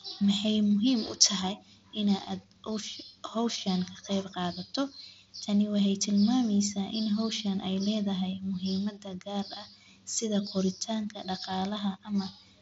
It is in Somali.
maxee muhiim utahay in aa ka qeb qadato tan waxee muhiim utahay in an ka qeb qato sitha koritanka daqalaha ama